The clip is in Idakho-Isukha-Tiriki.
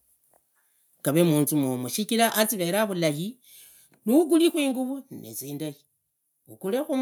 gavee munzu mwomwo shichiraa haziverehao vulai nughulikhui inguvu nizindai